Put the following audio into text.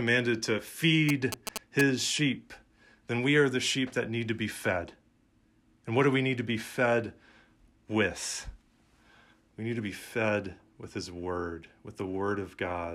commanded to feed his sheep, then we are the sheep that need to be fed. And what do we need to be fed with? We need to be fed with His Word, with the Word of God.